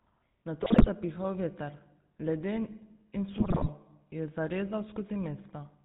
Nato je zapihal veter, leden in surov je zarezal skozi mesto.